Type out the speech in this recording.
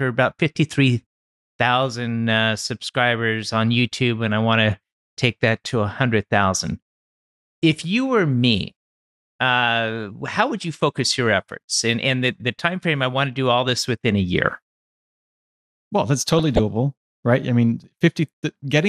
were about 53,000 uh, subscribers on YouTube, and I want to take that to 100,000. If you were me, uh, how would you focus your efforts? And, and the, the time frame, I want to do all this within a year. Well, that's totally doable, right? I mean, 50, getting